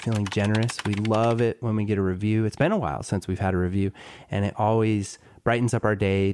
feeling generous. We love it when we get a review. It's been a while since we've had a review, and it always brightens up our day